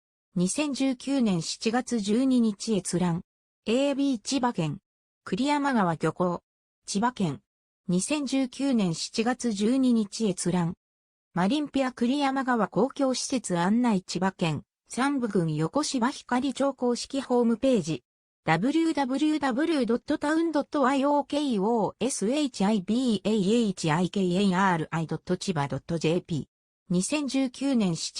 2019年7月12日閲覧。AB 千葉県。栗山川漁港。千葉県。2019年7月12日閲覧。マリンピア栗山川公共施設案内千葉県、三部郡横芝光町公式ホームページ。w w w i o k o s h i b a h i k a r i c h i b a j p 2019年7